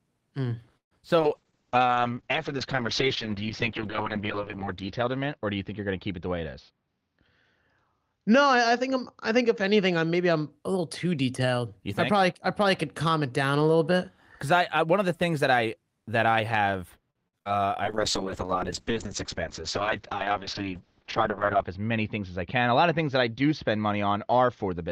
Mm. So um, after this conversation, do you think you'll go in and be a little bit more detailed in it, or do you think you're going to keep it the way it is? No, I, I, think I'm. I think if anything, i maybe I'm a little too detailed. You think? I probably I probably could calm it down a little bit. Because I, I, one of the things that I that I have uh, I wrestle with a lot is business expenses. So I I obviously try to write off as many things as I can. A lot of things that I do spend money on are for the